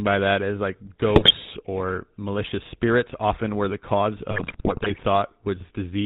by that is like ghosts or malicious spirits often were the cause of what they thought was disease